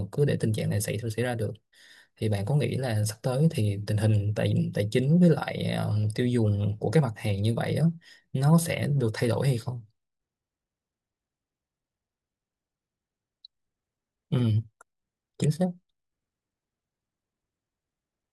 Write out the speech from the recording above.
cứ để tình trạng này xảy xảy ra được thì bạn có nghĩ là sắp tới thì tình hình tài tài chính với lại ờ, tiêu dùng của các mặt hàng như vậy á nó sẽ được thay đổi hay không ừ chính xác